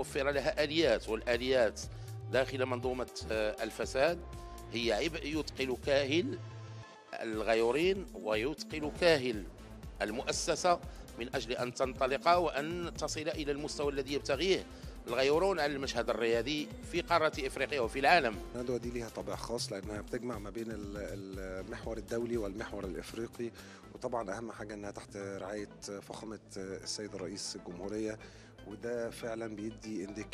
نوفر لها آليات والآليات داخل منظومة آه، الفساد هي عبء يثقل كاهل الغيورين ويثقل كاهل المؤسسة من أجل أن تنطلق وأن تصل إلى المستوى الذي يبتغيه الغيورون المشهد الرياضي في قارة إفريقيا وفي العالم الندوة دي ليها طابع خاص لأنها بتجمع ما بين المحور الدولي والمحور الإفريقي وطبعا أهم حاجة أنها تحت رعاية فخامة السيد رئيس الجمهورية وده فعلا بيدي